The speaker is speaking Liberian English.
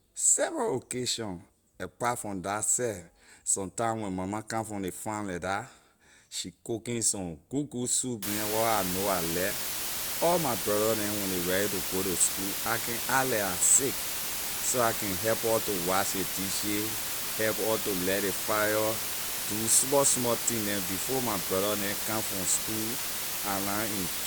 several occasion apart from dah seh sometime when mama come from ley farm leh dah she cooking some good good soup neh wor I know I like all my brother neh when ley ready to go to school I can act like I sick so I can help her to wash ley dishes help her to lit ley fire do small small thing neh before my brother neh come from school I na enjoy